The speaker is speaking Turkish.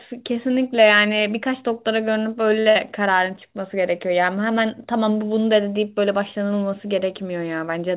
f- kesinlikle yani birkaç doktora görünüp böyle kararın çıkması gerekiyor. Yani hemen tamam bu bunu dedi deyip böyle başlanılması gerekmiyor ya bence